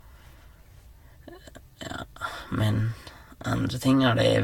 Ja, men andre ting er det